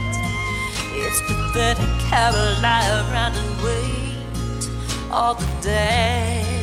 It's pathetic how I lie around and wait all the day.